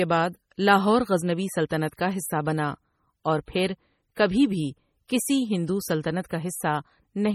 بعد لاہور غزنوی سلطنت کا حصہ بنا اور پھر کبھی بھی کسی ہندو سلطنت کا حصہ